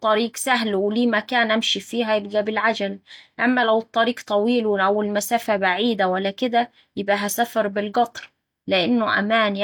الطريق سهل ولي مكان أمشي فيه هيبقا بالعجلة. أما لو الطريق طويل أو المسافة بعيدة ولا كدا، يبقا هسافر بالقطر لأنه أمان